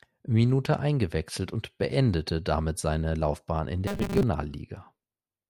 Minute eingewechselt und beendete damit seine Laufbahn in der Regionalliga.